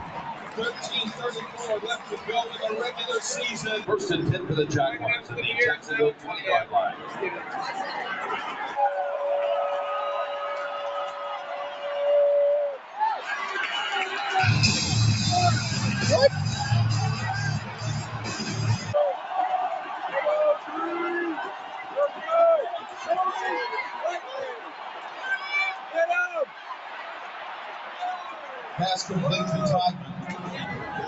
13-34 left to go in the regular season. First and 10 for the Jaguars at the Jacksonville 20-yard line.